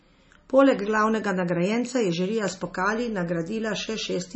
Poleg glavnega nagrajenca je žirija s pokali nagradila še